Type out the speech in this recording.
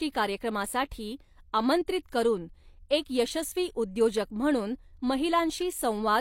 कार्यक्रमासाठी आमंत्रित करून एक यशस्वी उद्योजक म्हणून महिलांशी संवाद